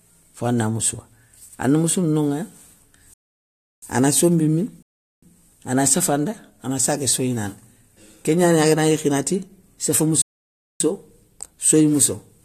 Fo ana moussou wa, ane moussoune nonŋaya, ana sombi mini, ana safanda, ana sagué soyinanda, kégnani agana yékhi inati, séffe mousso, soyi mousso,